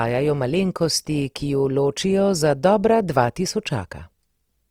obstajajo malenkosti, ki ju ločijo za dobra dva tisočaka.